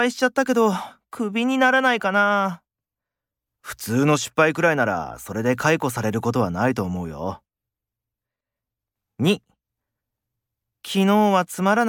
敗しちゃったけど、クビにならないかな。普通の失敗くらいなら、それで解雇されることはないと思うよ。2昨日はつまら